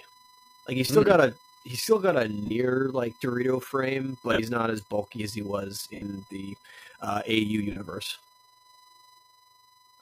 Like he's still mm. got a he's still got a near like Dorito frame, but he's not as bulky as he was in the uh, AU universe.